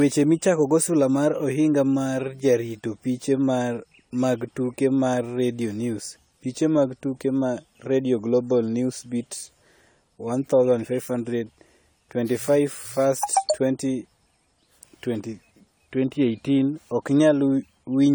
Weche Michakogo Sula mag Ohinga mar Jarito Piche mag Tuke mar Radio News Piche mag Tuke mar Radio Global Newsbeat 1500 25/01/2018 Ok inyal winjo